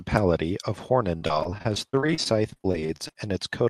municipality of Hornindal has three scythe blades in its